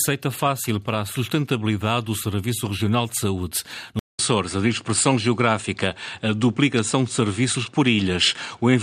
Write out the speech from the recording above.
receita fácil para a sustentabilidade do Serviço Regional de Saúde. Nos Açores, a dispersão geográfica, a duplicação de serviços por ilhas, o